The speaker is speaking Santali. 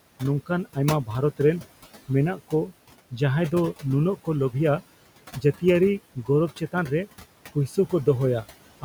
ᱱᱚᱝᱠᱟ ᱟᱭᱢᱟ ᱵᱷᱟᱨᱚᱛ ᱨᱮ ᱢᱮᱱᱟᱜ ᱠᱚ ᱡᱟᱦᱟᱸᱭ ᱫᱚ ᱱᱩᱱᱟᱹᱜ ᱠᱚ ᱞᱳᱵᱷᱤᱭᱟ ᱡᱟᱹᱛᱤᱭᱟᱹᱨᱤ ᱜᱚᱨᱚᱵ ᱪᱮᱛᱟᱱᱨᱮ ᱯᱩᱭᱥᱟᱹ ᱠᱚ ᱫᱚᱦᱚᱭᱟ